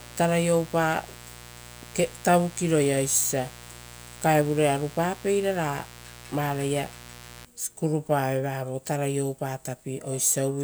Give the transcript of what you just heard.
terai tavukiroia oisio osia kakaevure arupapeira ra varaia sikurupave vavo tara oupa tapi oisio osia